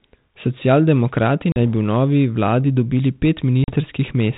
Socialdemokrati bi v novi vladi dobili pet ministrskih